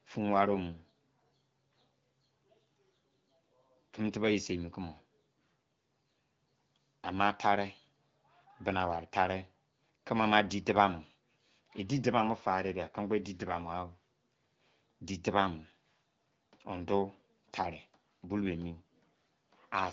fun wari o mu kimi tubouye seimo kumo ama tari bina-wari tari kimi ama di dubama e di dubamo fa bia kimi kpo le di dubamo ghan o di dubamo ondi tari bulou be emi a